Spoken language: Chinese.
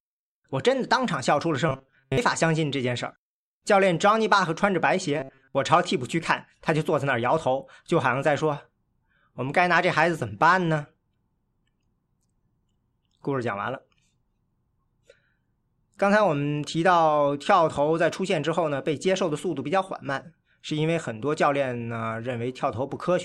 我真的当场笑出了声，没法相信这件事儿。教练 Johnny b a 穿着白鞋，我朝替补区看，他就坐在那儿摇头，就好像在说：“我们该拿这孩子怎么办呢？”故事讲完了。刚才我们提到跳投在出现之后呢，被接受的速度比较缓慢，是因为很多教练呢认为跳投不科